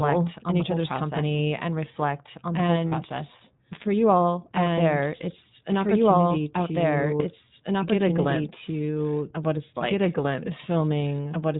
revel in each other's company and reflect on the whole process. And for you all out there, it's an opportunity to get a glimpse of what it's like filming